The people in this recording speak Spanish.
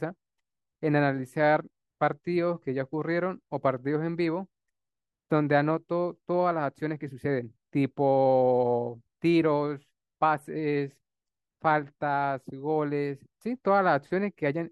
en analizar partidos que ya ocurrieron o partidos en vivo, donde anoto todas las acciones que suceden, tipo tiros, pases, faltas, goles, sí, todas las acciones que hayan